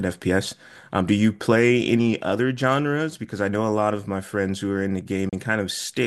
an FPS. Um, do you play any other genres? Because I know a lot of my friends who are in the gaming kind of stick